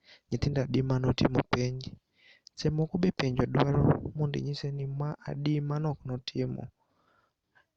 nyithindo adi manotimo penj. Sechemoko be penjo dwaro mondinyise ni ma adi manoknotimo.